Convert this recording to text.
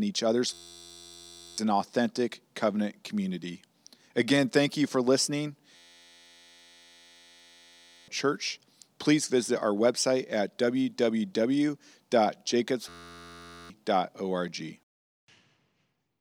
each other's an authentic covenant community. Again, thank you for listening. Church, please visit our website at www.jacobswellgb.org.